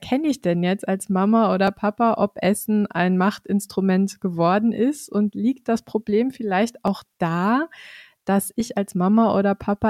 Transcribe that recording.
erkenne ich denn jetzt als Mama oder Papa, ob Essen ein Machtinstrument geworden ist und liegt das Problem vielleicht auch da, dass ich als Mama oder Papa